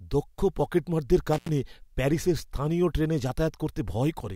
দক্ষ পকেটমারদের কারণে প্যারিসের স্থানীয় ট্রেনে যাতায়াত করতে ভয় করে।